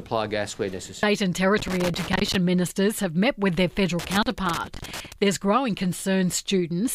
supply gas where necessary. State and territory education ministers have met with their federal counterpart. There's growing concern students